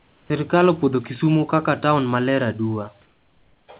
Sirkal opuodho kisumo koka taon maler aduwa